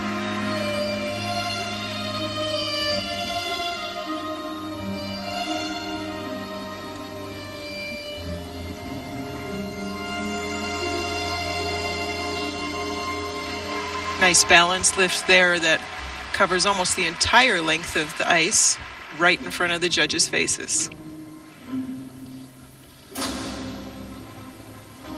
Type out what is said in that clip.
Nice balance lift there that covers almost the entire length of the ice right in front of the judges' faces.